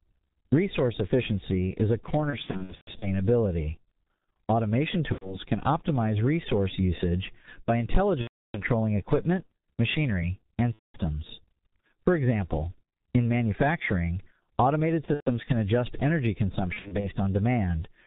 Resource efficiency is a cornerstone of sustainability. Automation tools can optimize resource usage by intelligently controlling equipment, machinery, and systems. For example, in manufacturing, automated systems can adjust energy consumption based on demand,